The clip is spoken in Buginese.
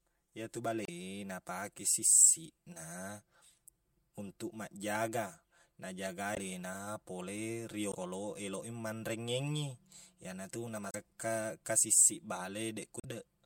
Iyatu balewe, napake sissiqna untuk maqjaga. Najagai watakkalena pole ri olokkoloq eloq e manrengeng ngi. Iyana tu na masikakka ka sissiq bale dekku teqdeq.